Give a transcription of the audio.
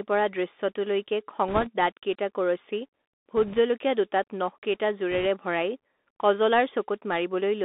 পৰা দৃশ্যটোলৈকে খঙত দাঁত কেইটা কৰচি ভোট জলকীয়া দুটাত নখকেইটা জোৰেৰে ভৰাই কজলাৰ চকুত মাৰিবলৈ